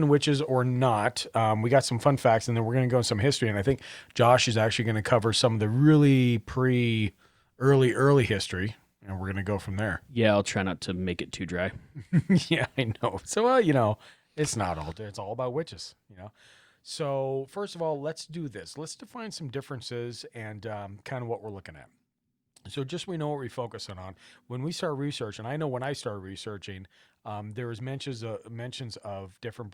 in witches or not, um, we got some fun facts and then we're going to go in some history. And I think Josh is actually going to cover some of the really pre early, early history. And we're going to go from there. Yeah. I'll try not to make it too dry. yeah, I know. So, well, you know, it's not all, it's all about witches, you know. So, first of all, let's do this. Let's define some differences and um, kind of what we're looking at. So just we know what we're focusing on. When we start researching, I know when I started researching, um, mentions of, mentions of different